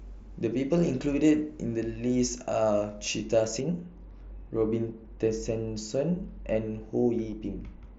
The People included in The list Are Jita Singh Robin Tessensohn and Ho Yee Ping